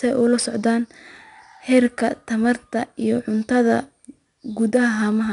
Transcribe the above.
si ay ula socdaan heerka tamarta iyo cuntada gudaha haamaha.